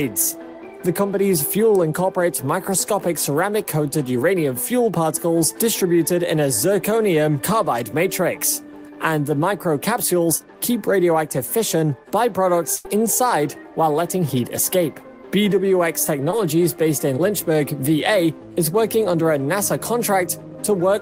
Eades. The company's fuel incorporates microscopic ceramic coated uranium fuel particles distributed in a zirconium carbide matrix, and the microcapsules keep radioactive fission byproducts inside while letting heat escape. BWX Technologies, based in Lynchburg, VA, is working under a NASA contract to work